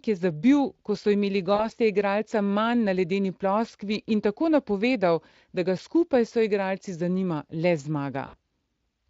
je zabil, ko so imeli gostje igralca manj na ledeni ploskvi in tako napovedal, da ga skupaj s soigralci zanima le zmaga.